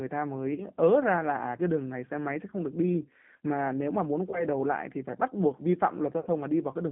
người ta mới ớ ra là à, cái đường này xe máy sẽ không được đi mà nếu mà muốn đầu lại thì phải bắt buộc vi phạm luật giao thông mà đi vào cái đường